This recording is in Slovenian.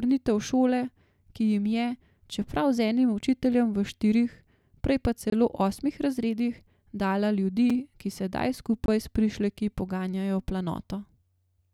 vrnitev šole, ki jim je, čeprav z enim učiteljem v štirih, prej pa celo osmih razredih, dala ljudi, ki sedaj skupaj s prišleki poganjajo planoto.